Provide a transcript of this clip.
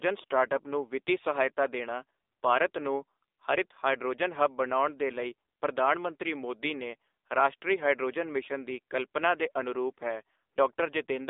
Startup ਨੂੰ ਵਿੱਤੀ ਸਹਾਇਤਾ ਦੇਣਾ ਭਾਰਤ ਨੂੰ ਹਰਿਤ ਹਾਈਡ੍ਰੋਜਨ ਹਬ ਬਣਾਉਣ ਦੇ ਲਈ ਪ੍ਰਧਾਨ ਮੰਤਰੀ ਮੋਦੀ ਨੇ ਰਾਸ਼ਟਰੀ ਹਾਈਡ੍ਰੋਜਨ ਮਿਸ਼ਨ ਦੀ ਕਲਪਨਾ ਦੇ ਅਨੁਰੂਪ ਹੈ ਡਾ. ਜਿਤੇਂਦਰ